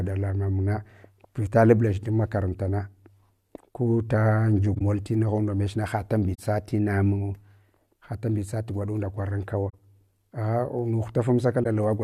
lamungna vita lablach dan makaranta na ku da ngyigu moltina ghunda mechna hada mbitsa tina mun’ngu. Hata mhutsat gwaɗunda kwakunkawo, agha nu hutafamsaka, lahuwa gol